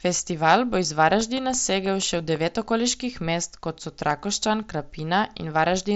Festival bo iz Varaždina segel še v devet okoliških mest, kot so Trakošćan, Krapina in Varaždinske